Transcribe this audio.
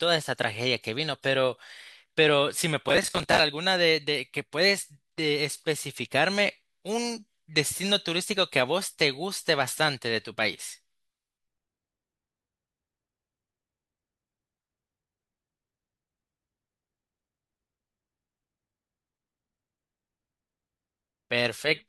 toda esta tragedia que vino, pero pero si me puedes contar alguna de, de que puedes de especificarme un destino turístico que a vos te guste bastante de tu país. Perfecto.